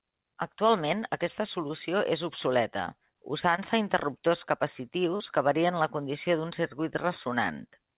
Actualment aquesta solució és obsoleta, usant-se interruptors capacitius que varien la condició d'un circuit ressonant.